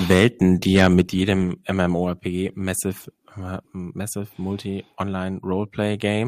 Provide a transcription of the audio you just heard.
Welten, die ja mit jedem MMORPG Massive äh, Massive Multi Online Roleplay Game,